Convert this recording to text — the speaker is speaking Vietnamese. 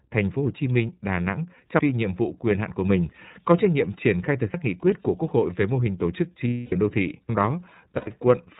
thành phố Hồ Chí Minh, Đà Nẵng trong vi nhiệm vụ quyền hạn của mình có trách nhiệm triển khai thực các nghị quyết của Quốc hội về mô hình tổ chức chính quyền đô thị, trong đó tại quận,